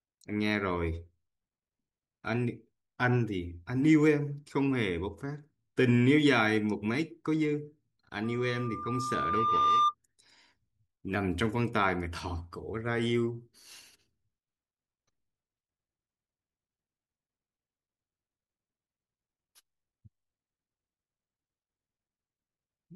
Anh nghe rồi. Anh anh thì anh yêu em không hề bộc phát. Tình yêu dài một mấy có dư. Anh yêu em thì không sợ đau khổ. Nằm trong quan tài mà thò cổ ra yêu.